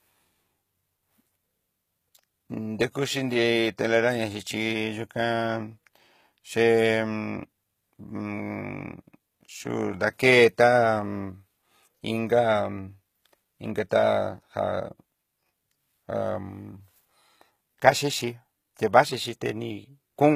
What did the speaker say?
dekú xhí ndí telaraña xhí, yukán chén yuul daketá ingá inga tá'a já já'a kaxhixi tavaxhi tení kún